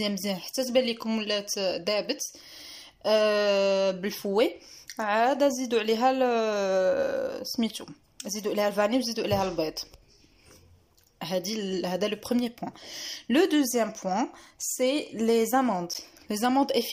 مزيان حتى تبان لكم ولات دابت آه، بالفوي عاد زيدوا عليها آه، سميتو زيدوا عليها الفاني وزيدوا عليها البيض هادي هذا لو بروميير بوين لو دوزيام بوين سي لي زاموند لي زاموند افيلي